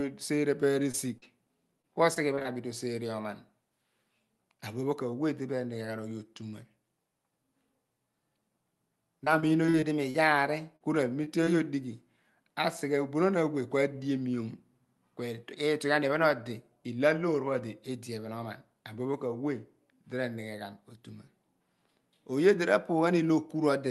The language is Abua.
ko diemion ghisigh ku osighe iphen abidi oseere oman abuen pho ku awe di re nighi odighi asighe bunon awe ku adiemion ku utughian pho iphen odi ephen oman buen pho iphen oman buen pho odi edi ephen oman buen pho ku awe di re nighi ghan otuman oy oh ra/poogh ghan ilo okuru odi